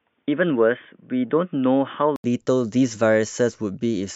even worse we don't know how lethal these viruses would be if